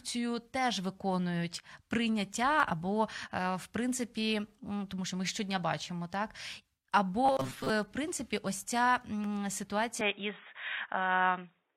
функцію теж виконують при сприйняття, або е, в принципі, тому що ми щодня бачимо, так. Або в принципі, ось ця ситуація із е,